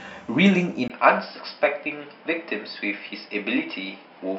reeling in unsuspecting victims with his ability wolf